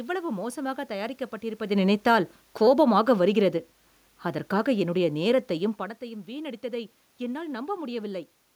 இவ்வளவு மோசமாகத் தயாரிக்கப்பட்டிருப்பதை நினைத்தால் கோபமாக வருகிறது. அதற்காக என்னுடைய நேரத்தையும் பணத்தையும் வீணடித்ததை என்னால் நம்ப முடியவில்லை.